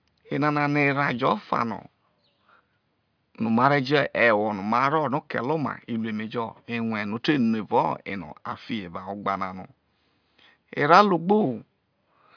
nana yo erao yo ofa no no ma re je ewo no marro no o kele oma e ru emejo e rue no ute no evao eno a fiho evao ogba na no erao logbo